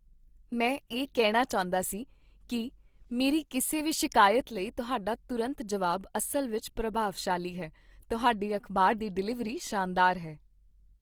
ਮੈਂ ਇਹ ਕਹਿਣਾ ਚਾਹੁੰਦਾ ਸੀ ਕੀ ਮੇਰੀ ਕਿਸੇ ਵੀ ਸ਼ਿਕਾਇਤ ਲਈ ਤੁਹਾਡਾ ਤੁਰੰਤ ਜਵਾਬ ਅਸਲ ਵਿੱਚ ਪ੍ਰਭਾਵਸ਼ਾਲੀ ਹੈ, ਤੁਹਾਡੀ ਅਖ਼ਬਾਰ ਦੀ ਡਿਲੀਵਰੀ ਸ਼ਾਨਦਾਰ ਹੈ।